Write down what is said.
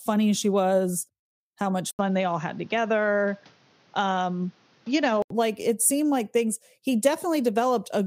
funny she was how much fun they all had together um you know like it seemed like things he definitely developed a